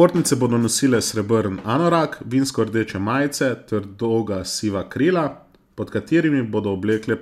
Športnice bodo nosile srebrn anorak, vinsko rdeče majice ter dolga siva krila, pod katerimi bodo oblekle